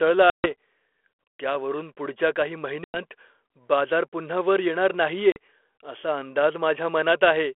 कोसळला त्यावरून पुढच्या काही महिन्यांत बाजार पुन्हा वर येणार नाहीये, असा अंदाज माझ्या मनात आहे.